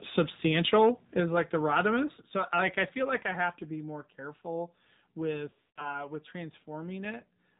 substantial as like the Rodimus. So like I feel like I have to be more careful with uh, with transforming it.